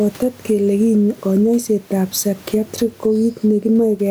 ketet kele Konyoiset ap psychiatric Ko kit ne kime kyai